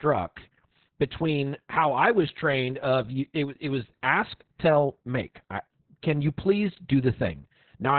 struck between how I was trained of you it, it was ask, tell, make. I, can you please do the thing? Now